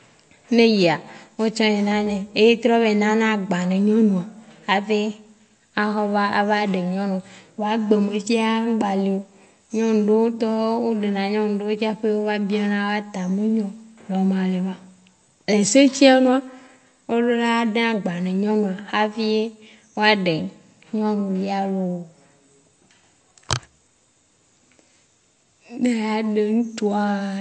Ne eyi o tsɔ nanɛ etrɔ vɛ nana agba le nyɔnua, a be a hɔ va a vɛ ɖe nyɔnu. Vɔa egbe me fia ŋgba leo. Nyɔnuvio wo ŋtɔ o ɖe na nyɔnuvio tsã ƒe o biaɔ na wa ta, me nyo, nɔmalema. Le ese tsia ɖoa, o ɖo la ɖe agba le nyɔnua hafi wa ɖ nyɔnuvia lo. Ne eya ɖe ŋtsua,